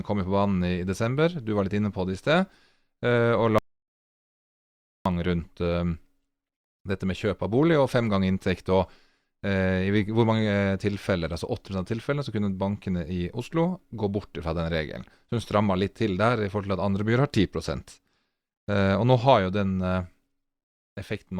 kom jo på banen i, i, desember, du var litt inne på det i sted, uh, og lagde reglement rundt dette med kjøp av bolig og fem ganger inntekt. og I hvor mange tilfeller, altså 8 av tilfellene, så kunne bankene i Oslo gå bort fra den regelen. Så hun stramma litt til der i forhold til at andre byer har 10 Og nå har jo den effekten